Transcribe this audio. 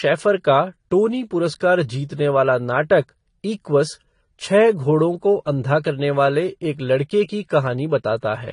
Shaffer का Tony पुरस्कार जीतने वाला नाटक, इक्वस, छह घोड़ों को अंधा करने वाले एक लड़के की कहानी बताता है।